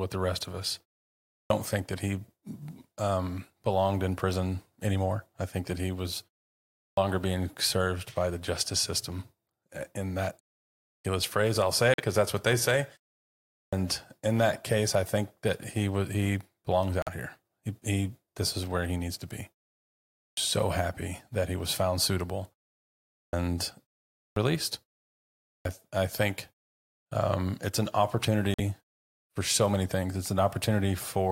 with the rest of us. don't think that he um, belonged in prison anymore. I think that he was longer being served by the justice system uh, in that ridiculous phrase. I'll say because that's what they say. And in that case, I think that he was he belongs out here. He, he this is where he needs to be. so happy that he was found suitable and released. I, I think um, it's an opportunity for so many things. It's an opportunity for